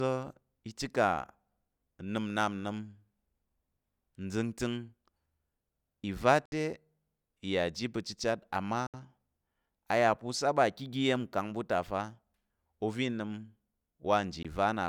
i chika nəm nnap nnəm nzəngtəng, ìva te i yà ji pa̱ chichat amma a yà pa̱ u saba ká̱ oga iya̱mkang ɓu ta te fa ova̱ nəm wa nji ìva nnà